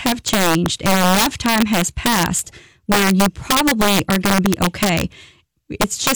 have changed and enough time has passed where you probably are going to be okay. It's just